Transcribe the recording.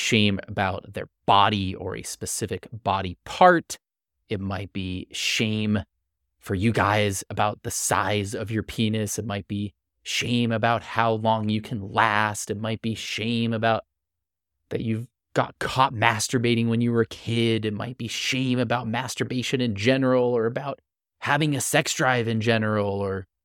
shame about their body or a specific body part. It might be shame for you guys about the size of your penis. It might be shame about how long you can last. It might be shame about that you've got caught masturbating when you were a kid. It might be shame about masturbation in general or about having a sex drive in general or